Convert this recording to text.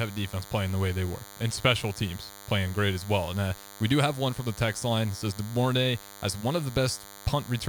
have a defense playing the way they were and special teams playing great as well. And uh, we do have one from the text line. It says DeMornay as one of the best punt return